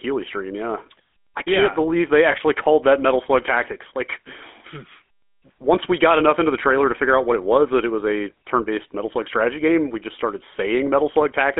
Keighley stream, yeah. I can't yeah. believe they actually called that Metal Slug Tactics. Like, once we got enough into the trailer to figure out what it was, that it was a turn based Metal Slug strategy game, we just started saying Metal Slug Tactics.